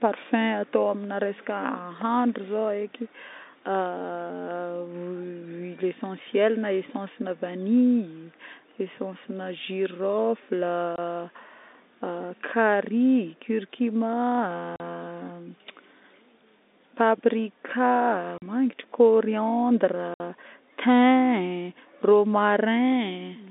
parfum atao amina resaka ahandro zao haiky huile essentielle yy na essence-na vanille.yy, essence-na girofle. carry, curcuma paprika magnitry, coriandre, thym ,romarin